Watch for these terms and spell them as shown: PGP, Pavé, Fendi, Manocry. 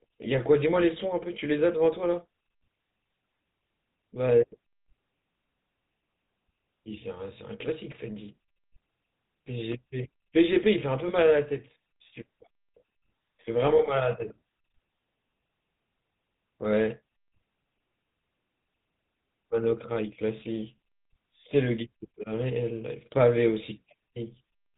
Il y a quoi? Dis-moi les sons un peu, tu les as devant toi là? Bah, il- c'est un, c'est un classique, Fendi. PGP. PGP, il fait un peu mal à la tête, si tu veux. Il fait vraiment mal à la tête. Ouais, Manocry, classique. C'est le guide réel, live. Pavé aussi. Ouais,